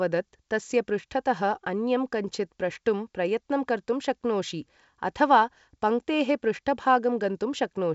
अवदत् तस्य पृष्ठतः अन्यं कञ्चित् प्रष्टुं प्रयत्नं कर्तुं शक्नोषि, अथवा पङ्क्तेः पृष्ठभागं गन्तुं शक्नोषि।